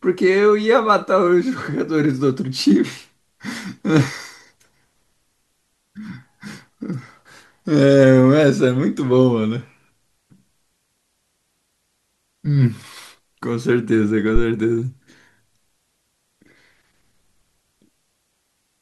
porque eu ia matar os jogadores do outro time. É, mas é muito bom, mano. Hum, com certeza, com certeza.